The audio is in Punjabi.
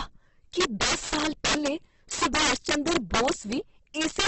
! ਕੀ ਦਸ ਸਾਲ ਪਹਿਲੇ ਸੁਭਾਸ਼ ਚੰਦਰ ਬੋਸ ਵੀ ਇਸੇ